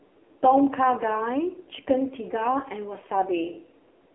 Tom Kha Gai Chicken Tikka and Wasabi